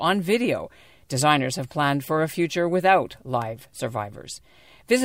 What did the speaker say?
on video Designers have planned for a future without live survivors.